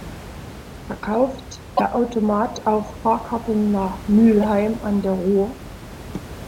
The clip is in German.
Verkauft der Automat auch Fahrkarten nach Mülheim an der Ruhr?